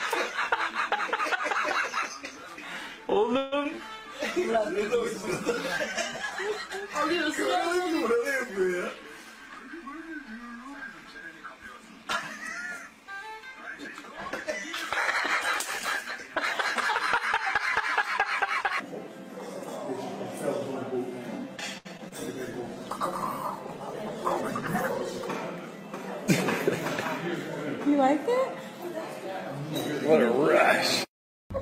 Oğlum. Burada yapıyor ya. you like that? What a rush.